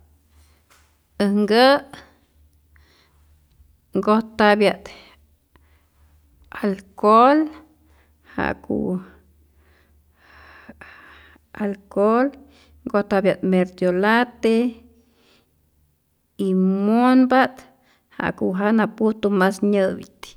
äj nkä' kojtapya't alcol ja'ku alcol nkojtapya't merkyolate y monpa't ja'ku jana pujtu mas nyä'pit.